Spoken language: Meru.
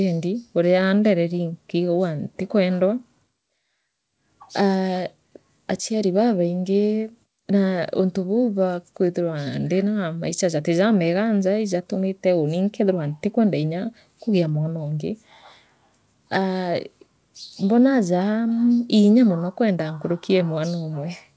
uria ndereri nkiigagua ntikwendwa aa achiari babaingi naa untu buu bwa kwithirwa ndina maicha jatijaamega njaa ijathimite uuni nkethirwa ntikwenda inyaa kugia mwanoongi aah mbonaa jaa iinya mono kwenda nkuruki ee mwanomwe.